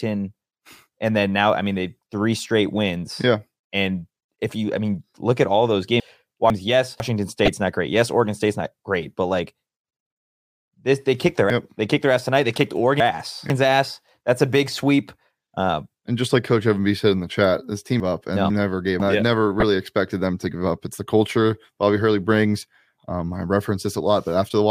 and then now I mean they three straight wins. Yeah. And if you I mean look at all those games, yes, Washington State's not great. Yes, Oregon State's not great, but like this they kicked their ass. Yep. They kicked their ass tonight. They kicked Oregon's ass. That's a big sweep. Uh, and just like Coach Evan B said in the chat, this team never gave up, and no, I yeah. never really expected them to give up. It's the culture Bobby Hurley brings. Um, I reference this a lot that after the